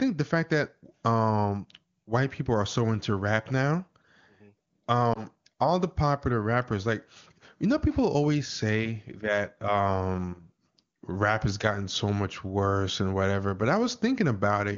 think the fact that um, white people are so into rap now, mm-hmm. um, all the popular rappers, like, you know, people always say that um, rap has gotten so much worse and whatever. But I was thinking about it